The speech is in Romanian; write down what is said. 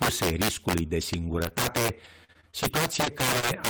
riscului de singurătate, situație care a